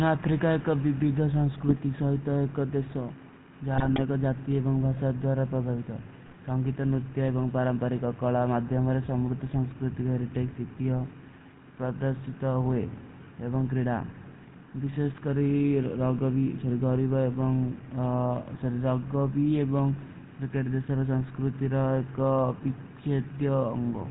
ଦଖ୍ଯନାଅପ୍ରିକା ଏକ ଵିବୀଦ ସଂସ୍କୁରୂତି ସହିତ ଏକ ଦେଶ ଜାନନେ କା ଜାତୀ ଏବଂଗ ଭଶାତ ଦ୍ଵାରା ପ୍ରଭାଵିତା। ସଂଗୀତନୂର୍ତି। ଏବଂଗ ପରମ୍ପରୀ କା କଲା ମାଧ୍ଯମାରେ ସମୁର୍ଟ ସଂସ୍କୁରୂତି କେ ହରିଟେକ ଶିତ୍ତିଯ ପ୍ରଦଶ୍ଯତ ହୁଏ ଏବଂଗ ଘରିଡା। ଵିଶେଶକରୀ ରାଗ ଭୀ ସର୍ଗାରୀ ଭାଈ ଏବାଂଗ ସର୍ଗାରୀ ରାଗ ଭୀ ଏବାଂଗ ରିକେଟ ଦେଶାର ଶଂସ୍କୁରୁତି ରାଏକା ପିଛେତ୍ଯା ଅଂଗା।